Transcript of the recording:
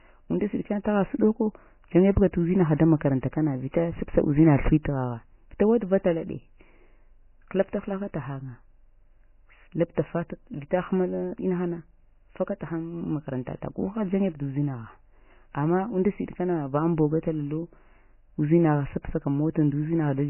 unnda siɗ kan tagha səɗoko dzaŋgebka tə uzinagh daŋ makaranta kana vita sabsa uzina sləwitghagha vita watəva talaɗe, kəlafta-kəlaka təhəya labta fata vita bəamaɗ inahana faka tahən aŋ makaranta taŋ guka dzaŋeb tə uzinagha amma unda siɗ kaka va aŋ boga tala lo uzinagh sabsaka aŋ mota nda uzinagha da